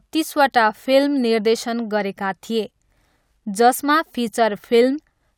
छत्तिसवटा film निर्देशन गरेका थिए, जसमा फिचर फिल्म,